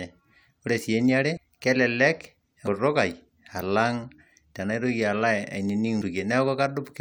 Ore si eniare, kelelek enkutuk ai alang' tenaitoki alo ainining' kutukie. Neeku kadup